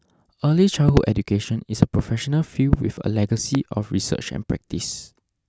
early childhood education is a professional field with a legacy of research and practice